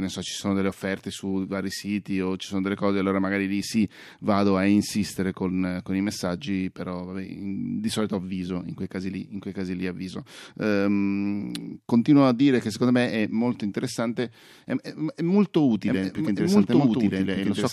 ne so ci sono delle offerte su vari siti o ci sono delle cose allora magari lì sì vado a insistere con, con i messaggi però vabbè, in, di solito avviso in quei casi lì, in quei casi lì avviso ehm, continuo a dire che secondo me è molto interessante è, è, è, molto utile più che interessante è molto utile e lo so